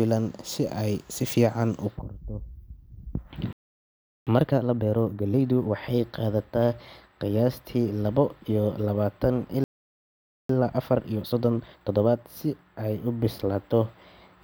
filan si ay si fiican u korto. Marka la beero, galleydu waxay qaadataa qiyaastii laba iyo labaatan ilaa afar iyo soddon toddobaad si ay u bislaato,